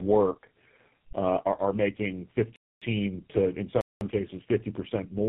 work uh, are, are making 15 to, in some cases, 50%